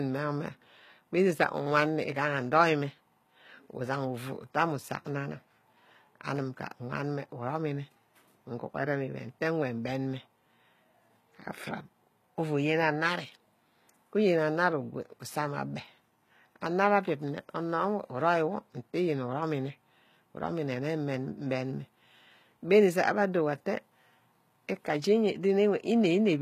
mma mme. mejîsack uwanne îgaha îdohime. uzaha ufu ute amu chake nne anim. anim ufu van wan mme îromine. nguro mme iben nte gwan gben menh after ufu yen anor aria. uyen anari 'go' usar mme abbe. anor ani abinne ónor wor írominé anim nte enh uomîne. íromine nne mben meh abba dowoh atte aka je ren wor înep-îneppi